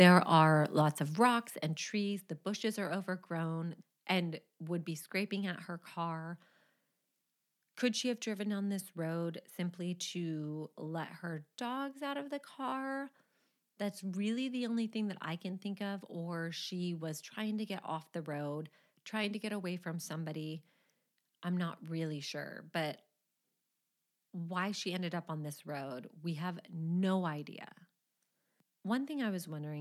There are lots of rocks and trees. The bushes are overgrown and would be scraping at her car. Could she have driven down this road simply to let her dogs out of the car? That's really the only thing that I can think of. Or she was trying to get off the road, trying to get away from somebody. I'm not really sure, but why she ended up on this road, we have no idea. One thing I was wondering